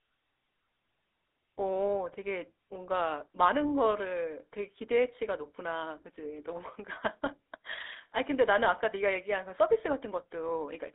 오, 되게 뭔가 많은 거를 되게 기대치가 높구나. 그치? 너무 뭔가 아니 근데 나는 아까 네가 얘기한 그 서비스 같은 것도 그러니까